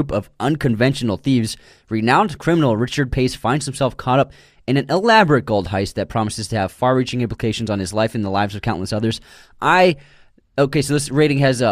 of unconventional thieves, renowned criminal Richard Pace finds himself caught up in an elaborate gold heist that promises to have far-reaching implications on his life and the lives of countless others. I okay, so this rating has a